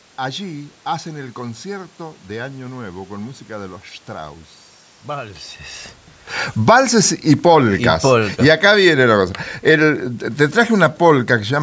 allí hacen el concierto de Año Nuevo con música de los Strauss. Valses. Valses y polcas. Y, acá viene la cosa. te traje una polca que se llama